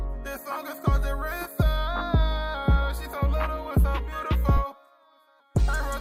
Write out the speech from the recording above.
This song is called The Rinsa. She's so little and so beautiful. I wrote